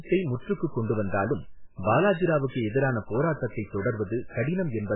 முற்றுக்குக் கொண்டுவந்தாலும், பாலாஜி ராவுக்கு எதிரான போராட்டத்தைத் தொடர்வது கடினம் என்பதை